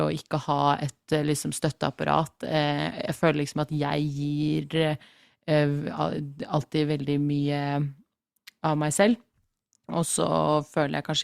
å ikke ha et liksom, støtteapparat. Eh, jeg føler liksom at jeg gir eh, alltid veldig mye av meg selv. Og så føler jeg kanskje